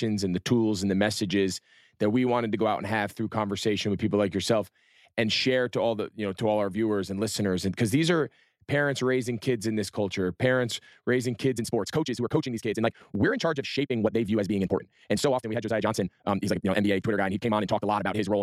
and the tools and the messages – that we wanted to go out and have through conversation with people like yourself and share to all the you know to all our viewers and listeners and because these are parents raising kids in this culture parents raising kids in sports coaches who are coaching these kids and like we're in charge of shaping what they view as being important and so often we had josiah johnson um, he's like a you know NBA Twitter guy, and he came on and talked a lot about his role